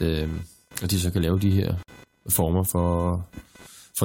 øh, at de så kan lave de her former for for